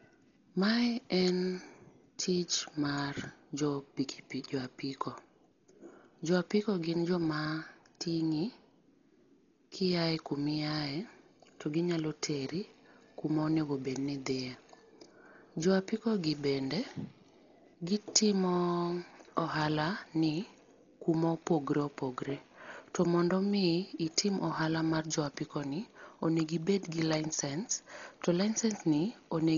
Mae en tich mar jo pikipiki jo apiko. Jo apiko gin jo ma tingi ki iya kuma iyae to gi nyalo teri kuma onego bed ni idhiye. Jo apiko gi bende gi timo ohala ni kuma opogore opogore. To mondo mi itim ohala mar jo apiko ni onego ibed gi license, to license ni